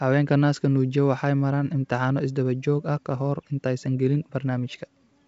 Haweenka naaska nuujiya waxay maraan imtixaano isdaba joog ah ka hor intaysan gelin barnaamijka.